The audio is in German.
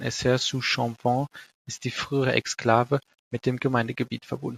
Essert-sous-Champvent ist die frühere Exklave mit dem Gemeindegebiet verbunden.